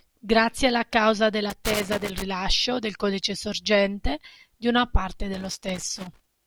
Grazie alla causa dell'attesa del rilascio del codice sorgente di una parte dello stesso.